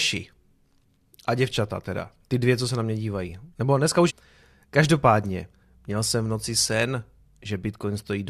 hoši a děvčata teda, ty dvě, co se na mě dívají. Nebo dneska už Každopádně, měl jsem v noci sen, že Bitcoin stojí